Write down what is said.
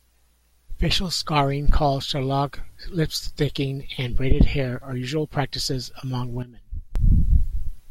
Facial scarring called Shoulokh, lips sticking, and braided hair are usual practices among women.